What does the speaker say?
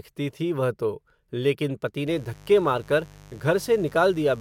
रखती थी वह तो, लेकिन पति ने धक्के मार कर, घर से निकाल दिया